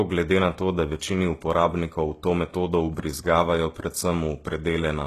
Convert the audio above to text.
glede na to, da večini uporabnikov to metodo vbrizgavajo predvsem v predele na